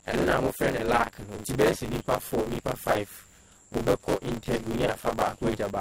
ɛno na mofrɛ no lack no nti bɛyɛ sɛ nipa four nipa five mobɛkɔ interview ne afa baako agya